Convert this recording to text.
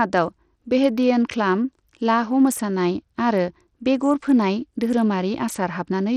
मादाव बेहदीएनख्लाम, लाह' मोसानाय आरो बेगर फोनाय धोरोमारि आसार हाबनानै